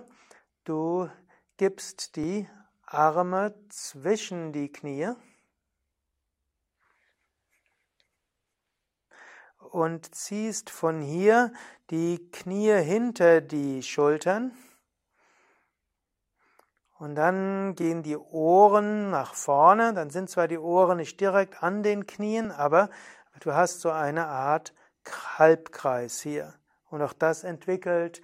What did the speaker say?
du gibst die Arme zwischen die Knie und ziehst von hier die Knie hinter die Schultern. Und dann gehen die Ohren nach vorne, dann sind zwar die Ohren nicht direkt an den Knien, aber du hast so eine Art Halbkreis hier. Und auch das entwickelt